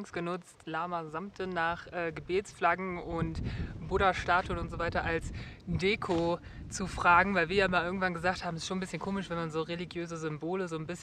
genutzt, Lama Samte nach äh, Gebetsflaggen und Buddha-Statuen und so weiter als Deko zu fragen, weil wir ja mal irgendwann gesagt haben, es ist schon ein bisschen komisch, wenn man so religiöse Symbole so ein bisschen